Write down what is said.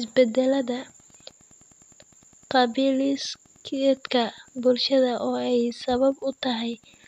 isbedelada qaabdhismeedka bulshada oo ay sabab u tahay